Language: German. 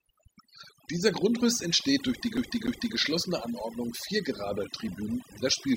Dieser Grundriss entsteht durch die geschlossene Anordnung vier gerader Tribünen um das